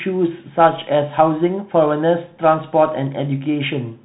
issues such as housing foreigners transport and education